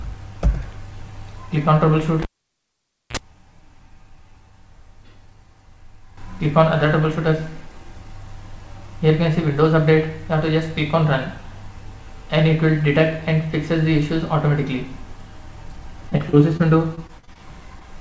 click on troubleshoot click on other troubleshooters here you can see windows update you have to just click on run and it will detect and fixes the issues automatically and close this window